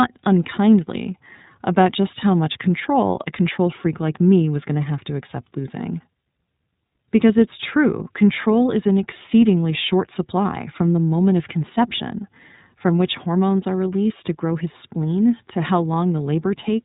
not unkindly, about just how much control a control freak like me was going to have to accept losing. Because it's true, control is in exceedingly short supply from the moment of conception, from which hormones are released to grow his spleen, to how long the labor takes,